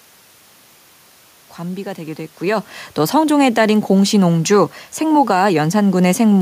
경혜공주는 전남 순천의 관비가 되기도 했고요. 또 성종의 딸인 공신옹주 생모가 연산군의